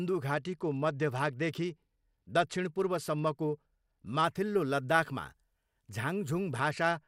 घाटीको मध्य भागदेखि दक्षिणपूर्वसम्मको 'माथिल्लो लद्दाख'मा झाङझुङ भाषा